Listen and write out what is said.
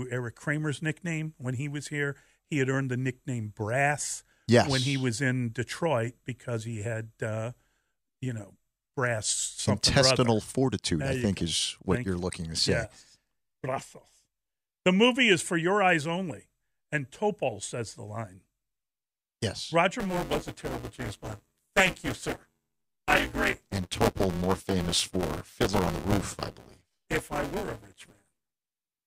Erik Kramer's nickname when he was here. He had earned the nickname Brass yes. when he was in Detroit because he had, uh, you know, brass intestinal fortitude. There I think is what Thank you're looking to say. Yes. The movie is for your eyes only, and Topol says the line. Yes. Roger Moore was a terrible James Bond. Thank you, sir. I agree. And Topol more famous for Fiddler on the Roof, I believe. If I were a rich man.